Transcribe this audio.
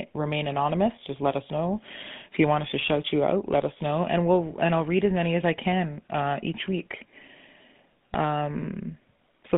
remain anonymous just let us know if you want us to shout you out let us know and we'll and i'll read as many as i can uh, each week um so